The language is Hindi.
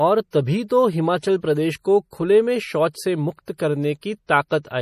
और तभी तो हिमाचल प्रदेश को खुले में शौच से मुक्त करने की ताक़त